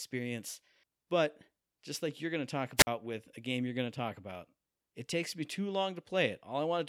experience. But just like you're going to talk about with a game you're going to talk about, it takes me too long to play it. All I want to